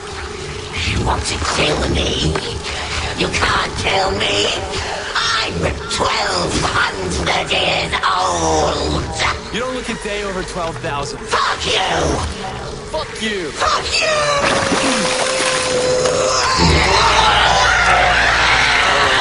You want to kill me? You can't kill me! I'm 1,200 years old. You don't look a day over 12,000. Fuck you! Fuck you! Fuck you!